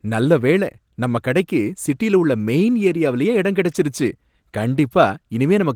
நல்ல வேளை! நம்ம கடைக்கு சிட்டில உள்ள மெயின் ஏரியாவுலயே இடம் கிடைச்சிருச்சு. கண்டிப்பா இனிமே நமக்கு